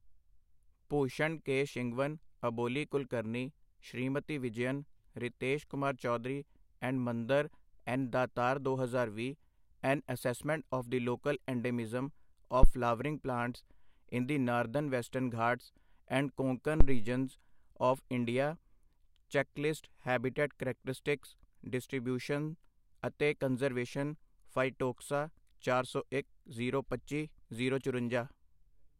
Bhushan K Shingwan Aboli Kulkarni, Smriti Vijayan, Ritesh Kumar Choudhary and Mandar N Datar ਦੋ ਹਜ਼ਾਰ ਵੀਹ, an assessment of the local endemism of flowering plants in the northern western Ghats and Konkan regions of India, checklist, habitat characteristics, distribution ਅਤੇ conservation, phytotaxa, ਚਾਰ ਸੌ ਇਕ, zero ਪੱਚੀ, zero ਚੁਰੰਜਾ